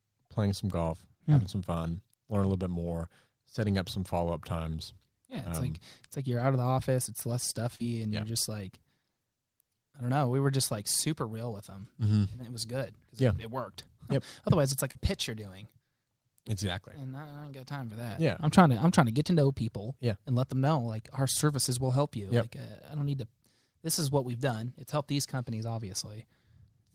playing some golf, hmm. having some fun, learn a little bit more, setting up some follow up times. Yeah, it's um, like it's like you're out of the office. It's less stuffy, and yeah. you're just like I don't know. We were just like super real with them, mm-hmm. and it was good. Yeah, it, it worked. Yep. Otherwise, it's like a pitch you're doing. Exactly. And I, I ain't got time for that. Yeah. I'm trying to I'm trying to get to know people. Yeah. And let them know like our services will help you. Yep. Like uh, I don't need to. This is what we've done. It's helped these companies obviously.